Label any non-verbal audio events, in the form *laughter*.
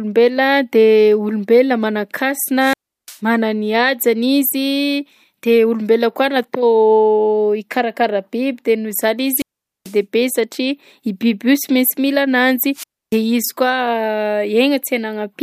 aignan'olombelona de olombelona manan-kasina mana ny hajany izy de olombelona koa natao *hesitation* hikarakara biby de noho izany zava-dehibe satria io biby io sy maintsy mila ananjy izy koa *hesitation* aigna tsy hananam-piry